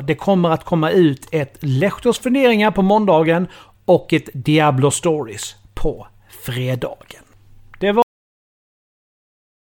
det kommer att komma ut ett Lehtos funderingar på måndagen och ett Diablo Stories på fredagen. Det var